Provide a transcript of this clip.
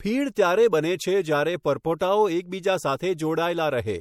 ફીણ ત્યારે બને છે જ્યારે પરપોટાઓ એકબીજા સાથે જોડાયેલા રહે.